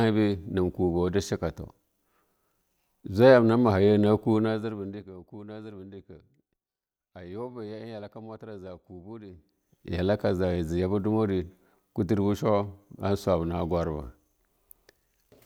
heba je kubawa a da chekato, jwaiye jama a maha jena ku na jinbe dika, kuna jinbe, dika, kuma jinbe dika, ajaja maha jabna de ayube ya'eh yalaka aja amuafir aja kubu deke yalaka ajajaye yalaka dumake kufarbu chu na salaba na gurba,